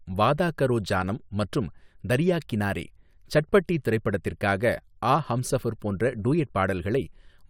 'வாதா கரோ ஜானம்' மற்றும் 'தரியா கினாரே' , சட்பட்டீ திரைப்படத்திற்காக 'ஆ ஹம்ஸஃபர்' போன்ற டூயட் பாடல்களை